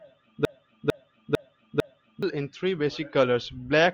in three basic colours: black,